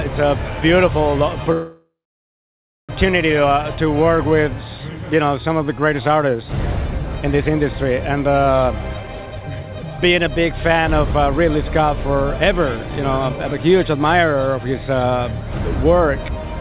it's a beautiful opportunity to, uh, to work with you know some of the greatest artists in this industry and uh, being a big fan of uh, Ridley Scott forever you know I'm a huge admirer of his uh, work